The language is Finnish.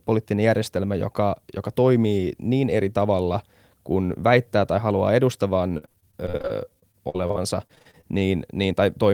poliittinen järjestelmä, joka, joka toimii niin eri tavalla kuin väittää tai haluaa edustavan ö, olevansa niin, niin, tai